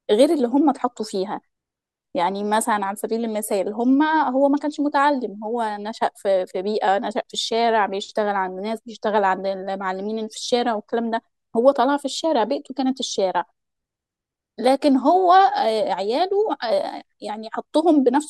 غير اللي هم اتحطوا فيها يعني مثلا على سبيل المثال هم هو ما كانش متعلم هو نشأ في في بيئة نشأ في الشارع بيشتغل عند ناس بيشتغل عند المعلمين اللي في الشارع والكلام ده هو طلع في الشارع بيئته كانت الشارع لكن هو آه، عياله آه، يعني حطهم بنفس